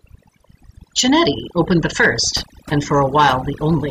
Chinetti opened the first-and for a while the